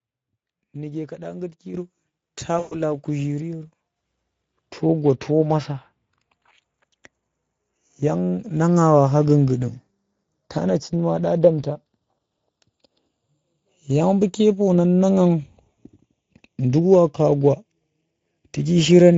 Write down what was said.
ki ro ta bula kuzhiri yoro to gwa to maasa yang na nga wakha guggudunk tana chin ma dya damta? yang buuke poonang na nga nduk wa ka gwa tu ki shirani